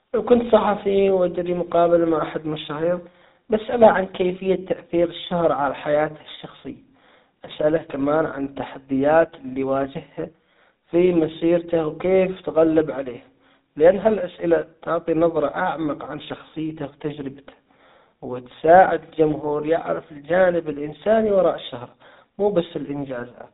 لو كنت صحفي وادوني مقابلة مع احد المشاهير بسأله عن كيفية تأثير الشهرة على حياته الشخصية اسأله كمان عن التحديات اللي يواجهها في مسيرته وكيف تغلب عليها لان هالاسئلة تعطي نظرة اعمق عن شخصيته و تجربته وتساعد الجمهور يعرف الجانب الانساني وراء الشهرة. مو بس الانجازات